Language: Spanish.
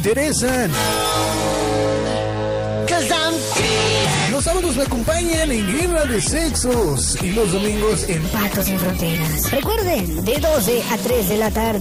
interesan. Los sábados me acompañan en Guerra de Sexos y los domingos en Patos sin Fronteras. Recuerden, de 12 a 3 de la